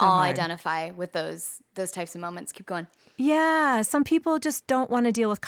all hard. identify with those those types of moments. Keep going. Yeah, some people just don't want to deal with